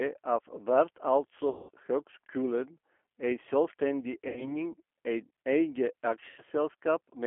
av vert altså høgskulen ei sjølvstendig eit eige aksjeselskap